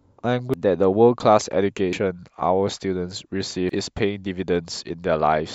I am glad that the world class education our students receive is paying dividends in their lives